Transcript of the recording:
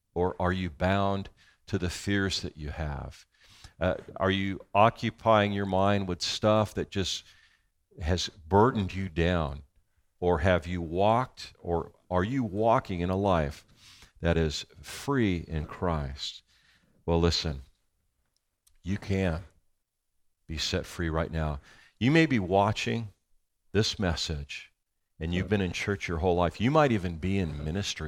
Or are you bound to the fears that you have? Uh, are you occupying your mind with stuff that just has burdened you down? Or have you walked, or are you walking in a life that is free in Christ. Well, listen, you can be set free right now. You may be watching this message and you've been in church your whole life. You might even be in ministry,